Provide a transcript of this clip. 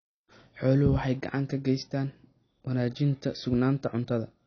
Xooluhu waxay gacan ka geystaan ??wanaajinta sugnaanta cuntada.